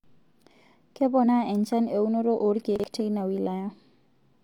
Keponaa enchan eunoto oolkeek teina wilaya